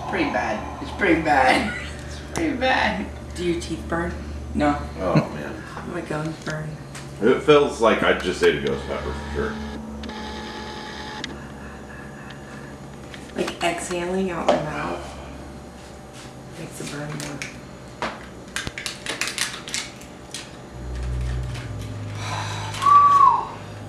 pretty bad. It's pretty bad. It's pretty bad. Do your teeth burn? No. Oh man. oh my gums burn it feels like i just ate a ghost pepper for sure. Like exhaling out my mouth makes it burn more.